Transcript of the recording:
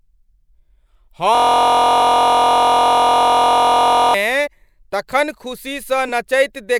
हम प्रबन्धककेँ तखन खुशीसँ नचैत